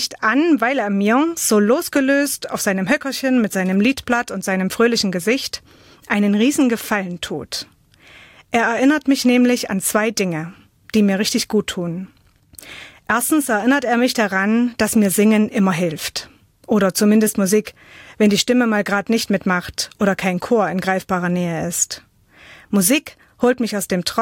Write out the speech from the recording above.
nicht an, weil er mir, so losgelöst, auf seinem Höckerchen mit seinem Liedblatt und seinem fröhlichen Gesicht, einen riesen Gefallen tut. Er erinnert mich nämlich an zwei Dinge, die mir richtig gut tun. Erstens erinnert er mich daran, dass mir Singen immer hilft. Oder zumindest Musik, wenn die Stimme mal gerade nicht mitmacht oder kein Chor in greifbarer Nähe ist. Musik holt mich aus dem